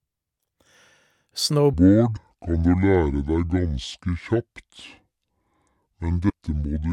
Snowboard kan du lære deg ganske kjapt, men dette må du